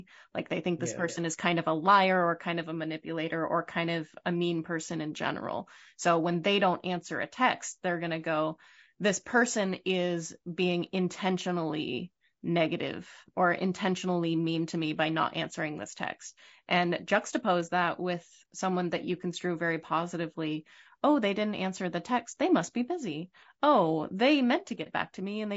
Like they think this yeah. person is kind of a liar or kind of a manipulator or kind of a mean person in general. So when they don't answer a text, they're going to go, This person is being intentionally negative or intentionally mean to me by not answering this text and juxtapose that with someone that you construe very positively oh they didn't answer the text they must be busy oh they meant to get back to me and they